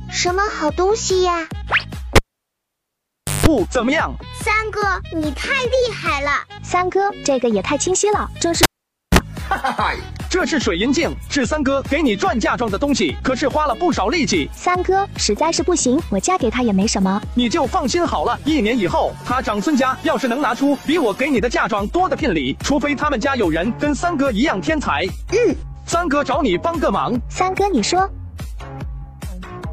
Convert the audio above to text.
什么好东西呀？物怎么样？三哥，你太厉害了！三哥，这个也太清晰了，这是这是水银镜，是三哥给你赚嫁妆的东西，可是花了不少力气。三哥实在是不行，我嫁给他也没什么，你就放心好了。一年以后，他长孙家要是能拿出比我给你的嫁妆多的聘礼，除非他们家有人跟三哥一样天才。嗯，三哥找你帮个忙。三哥，你说。